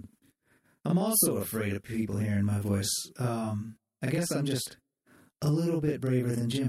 I'm also afraid of people hearing my voice. Um, I guess I'm just a little bit braver than